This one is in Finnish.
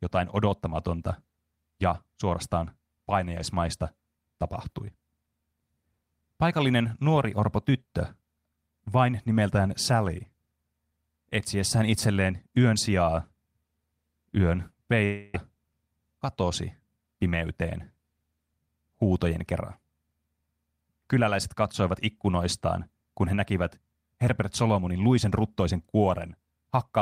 jotain odottamatonta ja suorastaan painajaismaista tapahtui. Paikallinen nuori orpo tyttö, vain nimeltään Sally, etsiessään itselleen yön sijaa yön peitossa, katosi pimeyteen huutojen kerran. Kyläläiset katsoivat ikkunoistaan, kun he näkivät Herbert Solomonin luisen ruttoisen kuoren hakkaavan